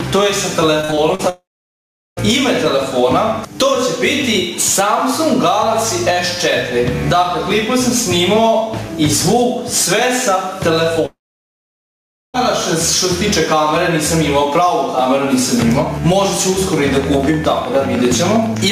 to je sa telefonom, sad ime telefona, to će biti Samsung Galaxy S4. Dakle, klipove sam snimao i zvuk, sve sa telefonom. naglašen što se tiče kamere, nisam imao pravu kameru, nisam imao. Možda ću uskoro i da kupim, tako da vidjet ćemo. Imam